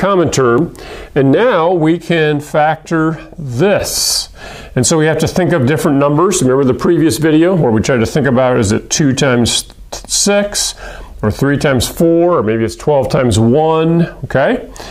common term, and now we can factor this. And so we have to think of different numbers. Remember the previous video where we tried to think about is it 2 times 6, or 3 times 4, or maybe it's 12 times 1, okay?